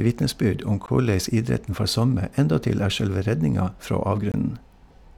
vitnesbyrd om korleis idretten for somme endåtil er sjølve redninga frå avgrunnen.